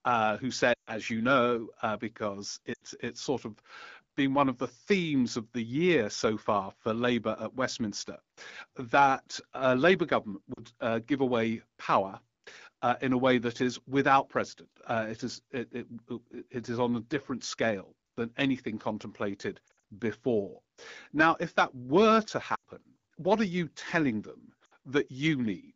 uh, who said, as you know, uh, because it's it's sort of been one of the themes of the year so far for Labour at Westminster, that a Labour government would uh, give away power uh, in a way that is without precedent. Uh, it, is, it, it, it is on a different scale than anything contemplated before. Now, if that were to happen, what are you telling them that you need